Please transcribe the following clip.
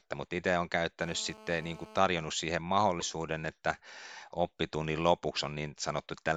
Mutta itse on käyttänyt sitten, niin kuin tarjonnut siihen mahdollisuuden, että oppitunnin lopuksi on niin sanottu